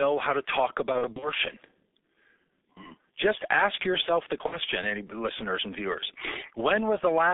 know how to talk about abortion. Just ask yourself the question, any listeners and viewers. When was the last